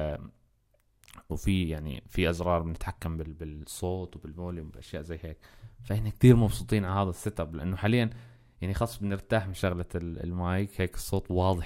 وفي يعني في ازرار بنتحكم بالصوت وبالفوليوم باشياء زي هيك فاحنا كتير مبسوطين على هذا السيت اب لانه حاليا يعني خاص بنرتاح من شغله المايك هيك الصوت واضح